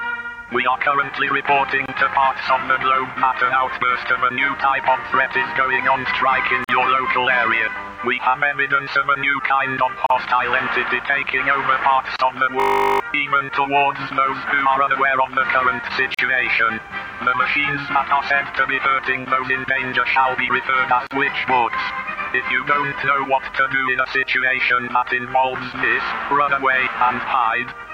We are currently reporting to parts of the globe that an outburst of a new type of threat is going on strike in your local area. We have evidence of a new kind of hostile entity taking over parts of the world, even towards those who are unaware of the current situation. The machines that are said to be hurting those in danger shall be referred as WitchBooks. If you don't know what to do in a situation that involves this, run away and hide.